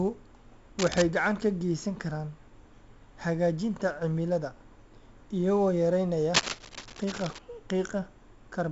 waxay gacan ka geysan karaan hagaajinta cimilada iyagoo yareynaya qiiqa